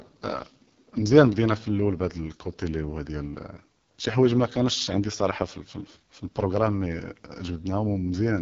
آه مزيان بدينا في الاول بهذا الكوتي اللي هو ديال آه، شي حوايج ما كانش عندي صراحه في, في, في البروغرام مي جبدناهم ومزيانين